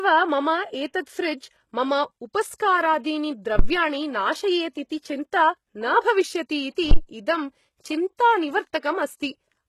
मम एतत् फ़्रिज् मम उपस्करादीनि द्रव्याणि नाशयेत् इति चिन्ता न भविष्यति इति इदं चिन्तानिवर्तकम् अस्ति।